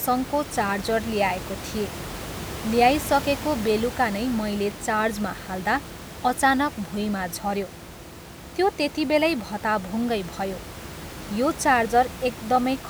स्यामसङको चार्जर ल्याएको थिएँ, ल्याइसकेको बेलुका नै मैले चार्जमा हाल्दा अचानक भुइँमा झऱ्यो। त्यो त्यतिबेलै भताभुङ्गै भयो। यो चार्जर एकदमै